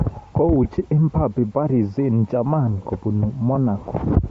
Kouchi Mbappe Paris St-Germain kobunu Monago